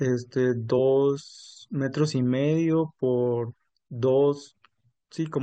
este, dos metros y medio por dos, sí, como